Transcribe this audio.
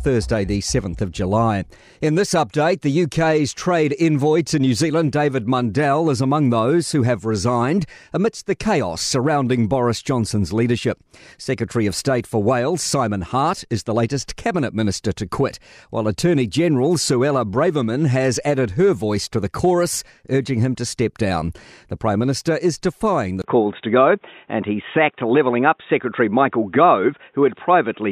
Thursday, the 7th of July. In this update, the UK's trade envoy to New Zealand, David Mundell, is among those who have resigned amidst the chaos surrounding Boris Johnson's leadership. Secretary of State for Wales, Simon Hart, is the latest cabinet minister to quit, while Attorney General Suella Braverman has added her voice to the chorus, urging him to step down. The Prime Minister is defying the calls to go, and he sacked Levelling Up Secretary Michael Gove, who had privately